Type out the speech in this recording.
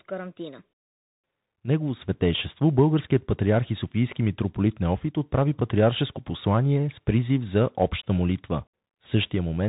карантина. Негово светейшество, българският патриарх и софийски митрополит Неофит отправи патриаршеско послание с призив за обща молитва. В същия момент